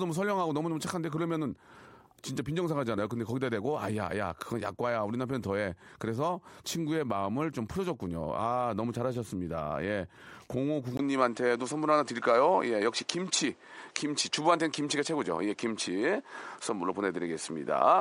너무 선량하고 너무 너무 착한데 그러면은 진짜 빈정상하잖아요. 근데 거기다 대고 아야 야 그건 약과야. 우리 남편 더해. 그래서 친구의 마음을 좀 풀어줬군요. 아 너무 잘하셨습니다. 예, 0599님한테도 선물 하나 드릴까요? 예, 역시 김치, 김치 주부한테는 김치가 최고죠. 예, 김치 선물로 보내드리겠습니다.